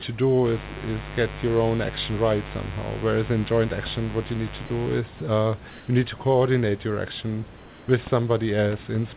to do is is get your own action right somehow. Whereas in joint action, what you need to do is uh, you need to coordinate your action with somebody else in